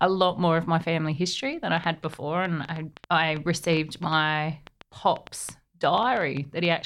a lot more of my family history than I had before, and I, I received my Pop's diary that he actually